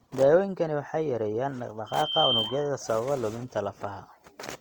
Daawooyinkani waxay yareeyaan dhaqdhaqaaqa unugyada sababa luminta lafaha.